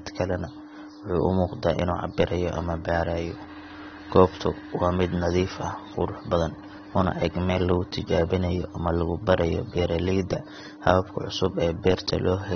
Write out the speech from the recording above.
madkale nah umuqdo inu cabirayo gobtu waa mid nadif ah una eeg mil lagutijabinayo ama lagubarayo beraleyda, hababka cusub ee berta